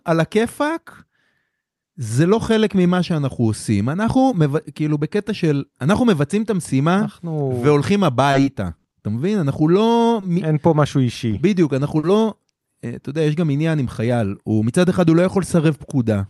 על הכיפאק, זה לא חלק ממה שאנחנו עושים. אנחנו, כאילו, בקטע של, אנחנו מבצעים את המשימה, אנחנו... והולכים הביתה. אתה מבין? אנחנו לא... אין פה משהו אישי. בדיוק, אנחנו לא... אה, אתה יודע, יש גם עניין עם חייל. הוא מצד אחד הוא לא יכול לסרב פקודה,